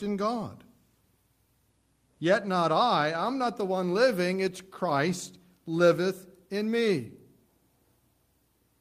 in God. Yet not I, I'm not the one living, it's Christ liveth in me.